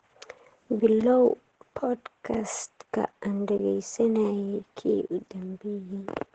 Bilow podcast-ka aan dhageysanayay kii u dambeeyay